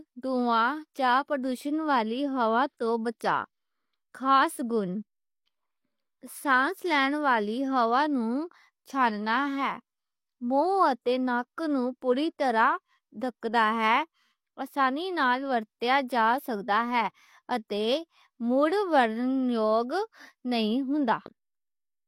پھیلاؤ روکݨ، پردوشن والی ہوا توں بچاؤ۔ خاص گُن، سانس لینے والی ہوا نوں چھانݨ کرنا ہے۔ منہ اتے ناک نوں پوری طرح ڈھانپدا ہے۔ وکھری نال ورتیا جا سکدا ہے۔ اتے مُڑ وار وی نا جوگ ہوندا۔